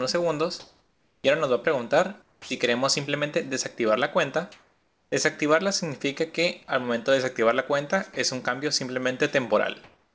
unos segundos y ahora nos va a preguntar si queremos simplemente desactivar la cuenta. Desactivarla significa que al momento de desactivar la cuenta es un cambio simplemente temporal.